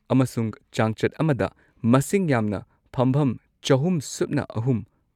ꯑꯃꯁꯨꯡ ꯆꯥꯡꯆꯠ ꯑꯃꯗ ꯃꯁꯤꯡ ꯌꯥꯝꯅ ꯐꯝꯚꯝ ꯆꯍꯨꯝ ꯁꯨꯞꯅ ꯑꯍꯨꯝ